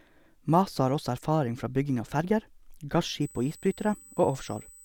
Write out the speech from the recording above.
Masa har også erfaring fra bygging av ferger, gasskip og isbrytere og offshore.